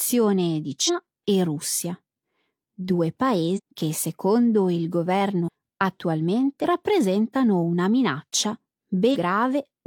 l'azione di Cina e Russia due paesi che, secondo il governo attualmente rappresentano una minaccia ben grave